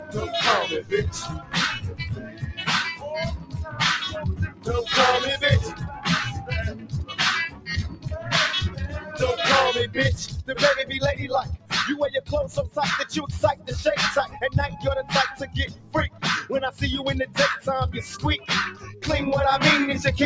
like. You wear your clothes so tight that you excite the shade tight. At night, you're the type to get freak. When I see you in the daytime, you squeak. Clean what I mean is you